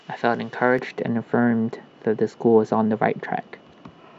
I felt encouraged and affirmed that the school was on the right track